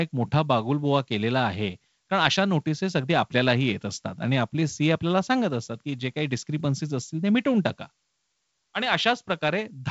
एक मोठा बागुलबोवा केलेला आहे कारण अशा नोटिसेस अगदी आपल्यालाही येत असतात आणि आपले सी आपल्याला सांगत असतात की जे काही डिस्क्रिपन्सीज असतील ते मिटवून टाका आणि अशाच प्रकारे